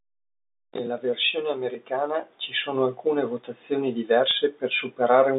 Nella versione americana ci sono alcune votazioni diverse per superare un